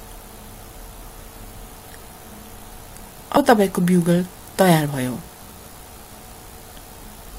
अब तपाईँको ब्युगल तयार भयो